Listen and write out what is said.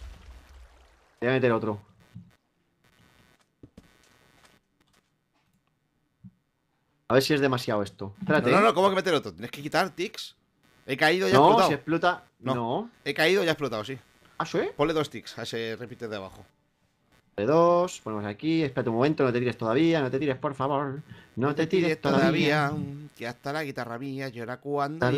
Voy a meter otro. A ver si es demasiado esto. Espérate. No, no, ¿eh? no, ¿cómo que meter otro? Tienes que quitar tics. He caído y ha no, Se explota. No. He caído y ha explotado, sí. ¿Ah, sí? Ponle dos sticks a ese repite de abajo. De dos, ponemos aquí. Espera un momento, no te tires todavía, no te tires, por favor. No te, tires, todavía, Ya Que hasta la guitarra mía llora cuando. El